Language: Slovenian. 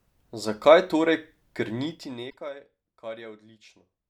Zakaj torej krniti nekaj, kar je odlično?